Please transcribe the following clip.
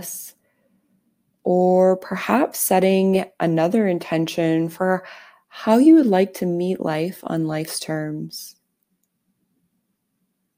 or perhaps setting another intention for how you would like to meet life on life's terms.